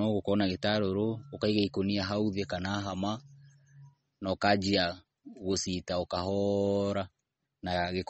no gũkorwo na gĩtarũrũ, ũkaiga ikũnia hau thĩ kana hama, na ũkanjia gũciita o kahora na gĩko